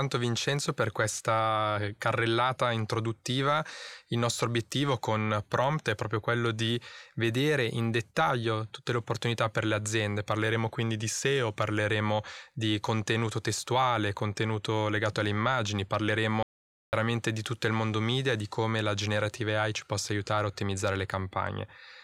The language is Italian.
Vincenzo per questa carrellata introduttiva. Il nostro obiettivo con Prompt è proprio quello di vedere in dettaglio tutte le opportunità per le aziende. Parleremo quindi di SEO, parleremo di contenuto testuale, contenuto legato alle immagini, parleremo chiaramente di tutto il mondo media, di come la generative AI ci possa aiutare a ottimizzare le campagne.